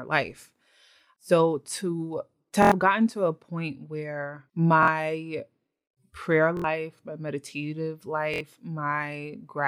life. So to to have gotten to a point where my prayer life, my meditative life, my